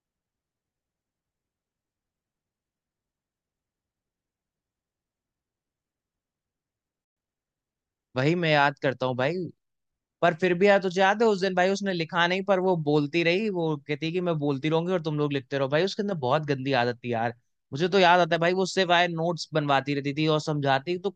वही मैं याद करता हूँ भाई पर फिर भी यार तुझे याद है उस दिन भाई उसने लिखा नहीं पर वो बोलती रही वो कहती कि मैं बोलती रहूंगी और तुम लोग लिखते रहो भाई उसके अंदर बहुत गंदी आदत थी यार मुझे तो याद आता है भाई वो उससे भाई नोट्स बनवाती रहती थी और समझाती तो